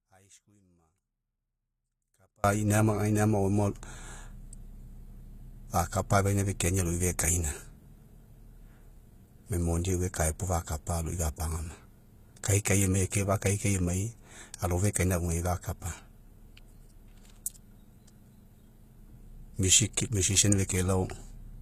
kapaina ma, gaina maoaimo, faka'afeaina fekeania aloi fekeaina. Gome moni euai kaega gapuo, fakapa aloi fapagama kaikai emai, ekefa'a, kaikai emai, alo fekaino afugai fakapa. felelao